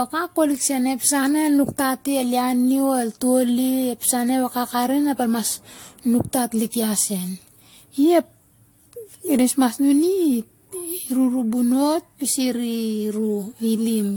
iwakakolik sen na ep sa na inuktati na el iani or eltoli epsa na iwakak arin ap el mas nuktatlik ia sen, i ep krismas nuni iruru bonot pisir iru ilim,